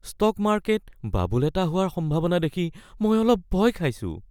Stock market bubble এটা হোৱাৰ সম্ভাৱনা দেখি মই অলপ ভয় খাইছোঁ।